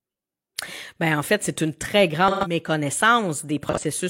Ben en fait, c'est une très grande méconnaissance des processus